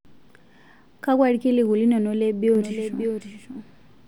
Kakua ilkiliku linono lebiotisho